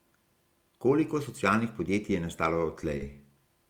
Koliko socialnih podjetij je nastalo odtlej?